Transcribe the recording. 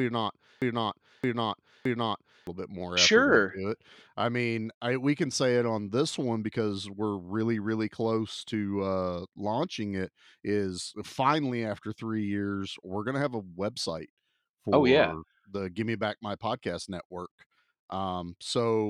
little bit more effort sure. into it. I mean, I, we can say it on this one because we're really, really close to uh, launching it. Is finally after three years, we're gonna have a website for oh, yeah. the Give Me Back My Podcast Network. Um, so